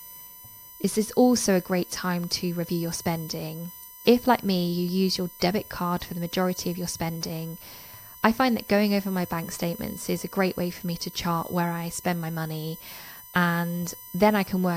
This is also a great time to review your spending. If, like me, you use your debit card for the majority of your spending, I find that going over my bank statements is a great way for me to chart where I spend my money and then I can